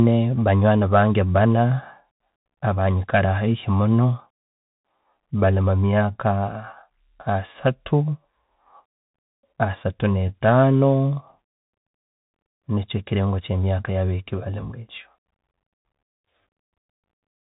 Nyiine banywani bange baana abanyikara haimunno, baali be myaka asaatu, asaatu ne'etaano, nikyo ekirenge e'kye myaka yaabu kyebalimu ekyo.